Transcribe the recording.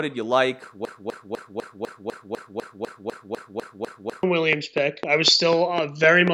did you like? What and Williams pick. I was still uh, very